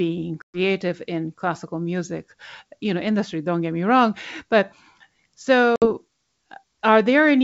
being creative in classical music you know industry don't get me wrong but so are there any